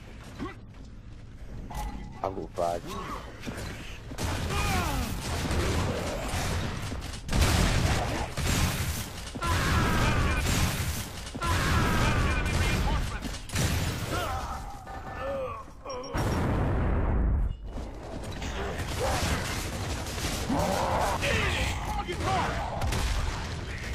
jungle frog.